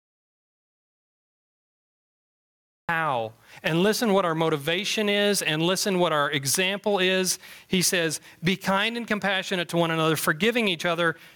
how and listen what our motivation is and listen what our example is. He says, "Be kind and compassionate to one another, forgiving each other,